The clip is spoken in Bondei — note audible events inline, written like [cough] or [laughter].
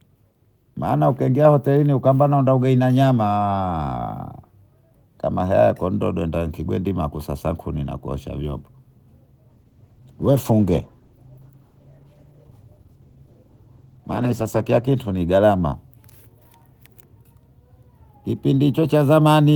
maana ukiingia hotelini ukambia utaka ugali na nyamà [hesitation] [unintelligible] nakuosha vyombo. Wefunge kipindi hicho cha zamani